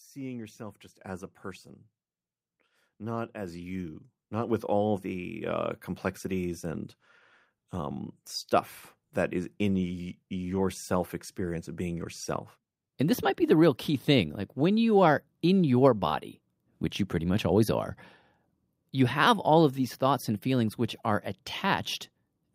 yourself just as a person, not as you, not with all the uh, complexities and um, stuff that is in y- your self experience of being yourself. And this might be the real key thing. Like when you are in your body, which you pretty much always are, you have all of these thoughts and feelings which are attached